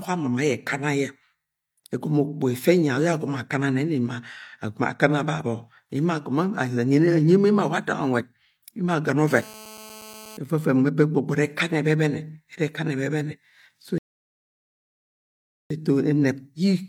anuga mo ma ekana ye egomo akana babo anyi emo, emo awa dong a nwe gbogbori ekena ebebene, ere ekana ebebene so eto, enep y,